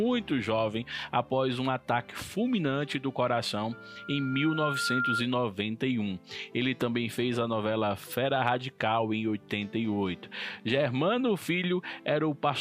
muito jovem após um ataque fulminante do coração em 1991. Ele também fez a novela Fera Radical em 88. Germano Filho era o